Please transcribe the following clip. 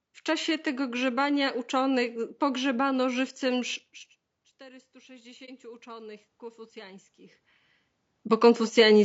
W czasie tego grzebania uczonych pogrzebano żywcem 460 uczonych konfucjańskich, bo konfucjanizm